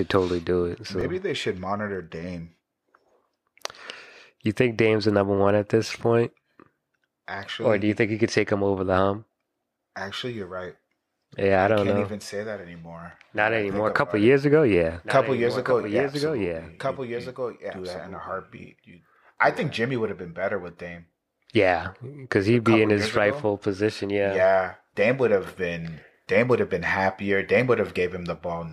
totally do it. So. Maybe they should monitor Dame. You think Dame's the number one at this point? Actually, or do you think he could take him over the hump? Actually, you're right. Yeah, I don't can't know. even say that anymore. Not anymore. A couple years it. ago, yeah. A couple years ago, yeah, absolutely. You you do that in a heartbeat. I think Jimmy would have been better with Dame. Yeah, because he'd be in his rightful position. Yeah, yeah. Dame would have been Dame would have been happier. Dame would have gave him the ball